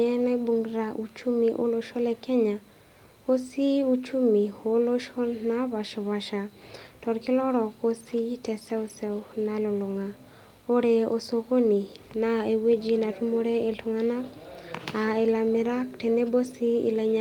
naibungita uchumi olosho lekenya , osii uchumi napashapasha torkila orok osii teseuseu nalulunga . Ore osokoni naa ewueji natumore iltunganak aa ilamirak tenebo sii ilainyiangak